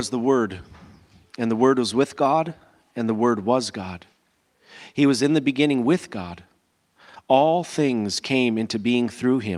was the Word, and the Word was with God, and the Word was God. He was in the beginning with God. All things came into being through him,